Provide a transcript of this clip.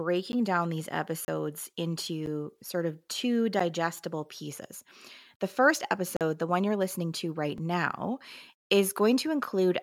breaking down these episodes into sort of two digestible pieces. The first episode, the one you're listening to right now, is going to include